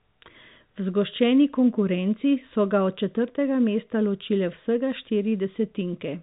V zgoščeni konkurenci so ga od četrtega mesta ločile vsega štiri desetinke.